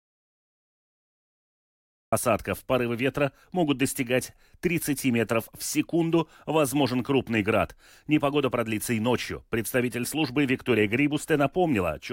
осадков. Порывы ветра могут достигать 30 метров в секунду. Возможен крупный град. Непогода продлится и ночью. Представитель службы Виктория Грибусте напомнила, о чем